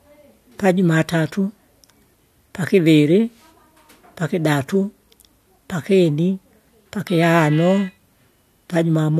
pajumatatu, pakiviri, pakidatu, pakeni, pakinano, pajumamosi,